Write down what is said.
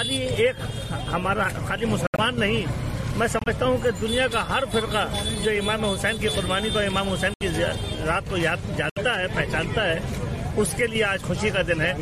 खाली एक हमारा खाली मुसलमान नहीं मैं समझता हूँ कि दुनिया का हर फिर जो इमाम हुसैन की कुर्बानी को इमाम हुसैन की रात को याद जानता है पहचानता है उसके लिए आज खुशी का दिन है